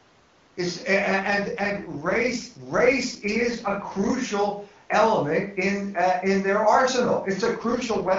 It's and and race race is a crucial element in uh, in their arsenal. It's a crucial